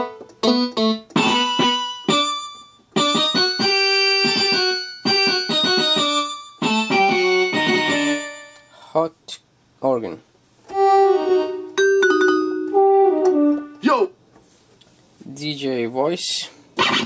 organ. Yo! DJ voice.